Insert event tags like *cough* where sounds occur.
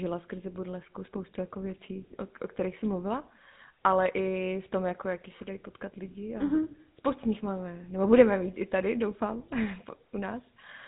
skrze burlesku spoustu jako věcí, o, o kterých jsem mluvila, ale i v tom, jako jaký se dají potkat lidi a mm-hmm. spoustu z nich máme, nebo budeme mít i tady, doufám, *laughs* u nás.